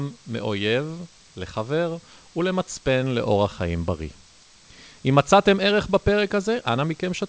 מאויב לחבר ולמצפן לאורח חיים בריא. אם מצאתם ערך בפרק הזה, אנא מכם